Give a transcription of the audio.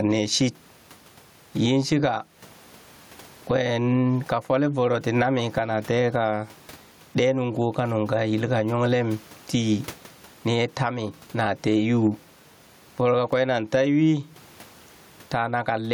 nee shit yin shika kwee ka folee voroo tii nami kana tee ka ɗe nungko ka nunka yilka yonglem tii ni yee tami na te yuu voro kakwee voro nan te yuu tana ka